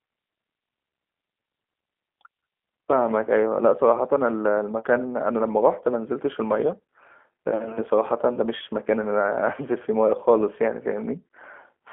فاهمك ايوه لا صراحه ال- المكان انا لما رحت ما نزلتش الميه لان صراحة ده مش مكان ان انا انزل فيه ميه خالص يعني فاهمني ف